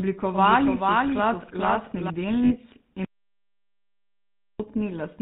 Oblikovali so sklad lastnih delnic desetodstotni